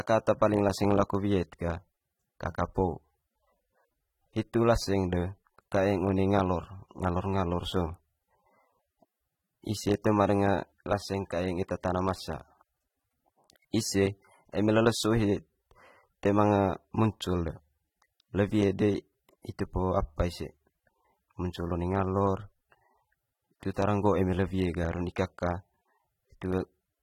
kaka ata paling laseng lako wie'd ga kaka po, hitu laseng de kaeng one ngalor, ngalor ngalor so. Ise toe ma danga laseng kaeng eta tana masa. Ise eme le leso ihe toe manga muncul de le wie di hitu po apa ise muncul one ngalor, itu tara nggo eme le wie ga runi kaka hitu